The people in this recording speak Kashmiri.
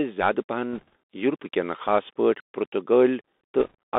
زیادٕ پٔہن یورپہٕ کٮ۪ن، خاص پٲٹھۍ پرتگالۍ تہٕ